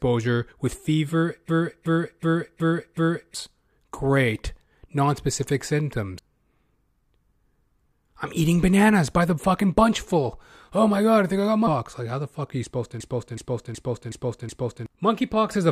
exposure with fever Great. Non-specific symptoms. I'm eating bananas by the fucking bunchful. Oh my god, I think I got monkeypox. Like, how the fuck are you supposed to Monkeypox is a